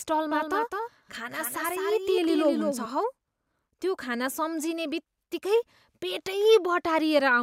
स्टलमा त खाना साह्रै तेलिलो हुन्छ हौ। त्यो खाना सम्झिने बित्तिकै पेटै बटारिएर